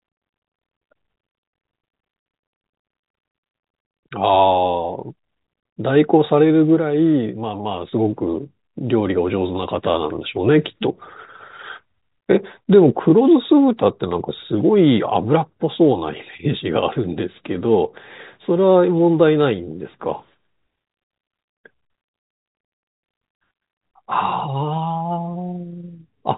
ああ、代行されるぐらい、まあまあ、すごく料理がお上手な方なんでしょうね、きっと。え、でも黒酢酢豚ってなんかすごい油っぽそうなイメージがあるんですけど、それは問題ないんですかああ。